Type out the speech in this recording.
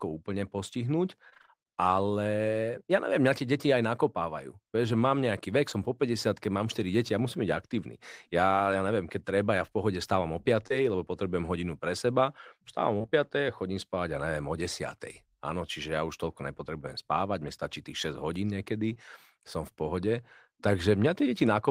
úplne postihnúť, ale ja neviem, mňa tie deti aj nakopávajú. Vieš, že mám nejaký vek, som po 50, keď mám 4 deti, ja musím byť aktívny. Ja, ja neviem, keď treba, ja v pohode stávam o 5, lebo potrebujem hodinu pre seba. Stávam o 5, chodím spávať, ja neviem, o 10. Áno, čiže ja už toľko nepotrebujem spávať, mi stačí tých 6 hodín niekedy, som v pohode. Takže mňa tie deti